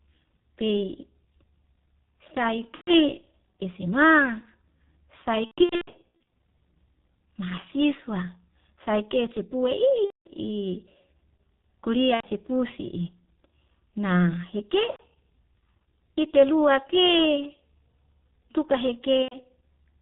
pei saike esema saike mahasiswa saike sepue i i kulia sipusi'i na heke itelua ke tuka heke